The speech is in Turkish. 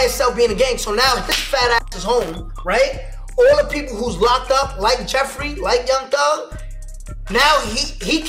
YSL being a gang. So now his fat ass is home, right? All the people who's locked up, like Jeffrey, like Young Thug, Now he, he